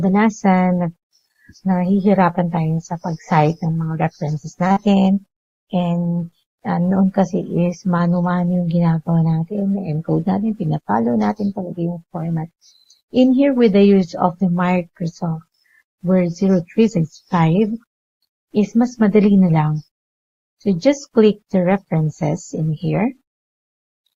kadalasan, nahihirapan tayo sa pag-cite ng mga references natin. And uh, noon kasi is mano-mano yung ginagawa natin, na-encode natin, pinapalo natin talaga yung format. In here with the use of the Microsoft Word 0365 is mas madali na lang. So just click the references in here.